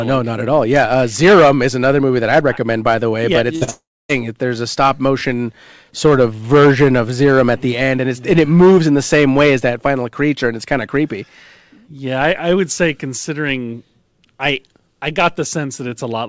No, no, not at all. Yeah, uh, Zeram is another movie that I'd recommend, by the way. but it's the thing. There's a stop motion sort of version of Zeram at the end, and, and, it moves in the same way as that final creature, and it's kind of creepy. Yeah, I, I, would say considering, I I got the sense that it's a lot